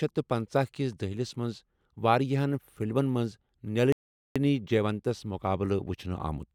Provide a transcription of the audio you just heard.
شیتھ تہٕ پَنژَھ کِس دہلِس منٛز واریاہَن فلمن منٛز نلٕنِی جےونتس مُقابٕلہٕ وچھنہٕ آمُت۔